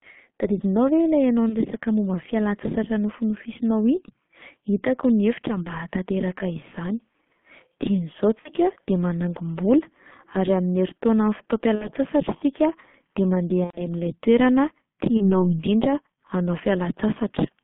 “Tadidinao ve ilay ianao niresaka momba ny fialan-tsasatra nofinofinofisinao iny? Hitako ny hevitra mba hahatanteraka izany. Dieny izao tsika de manangom-bola, ary amin'ny heritaona amin'ny fotoam-pialan-tsasatra isika de mandeha amin'ilay toerana tianao indrindra hanao fialan-tsasatra.